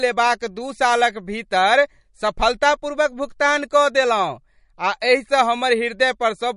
लेबाक दू सालक भीतर सफलतापूर्वक भुगतान कऽ देलहुँ आ एहिसँ हमर हृदय परसँ